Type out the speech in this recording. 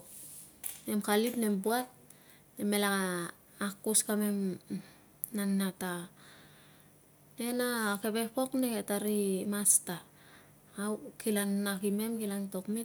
Nem kalip, nem buat nemela akus kamem nana ta, "ne na keve pok neke tari masta". Au kila nak imem, kila antok, mite